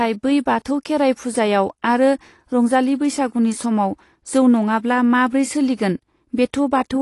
बै बाथौ खेराय फुजायाव आरो रंजालि बैसागुनि समाव जौ नङाब्ला माब्रै सोलिगोन बेथ' बाथौआरि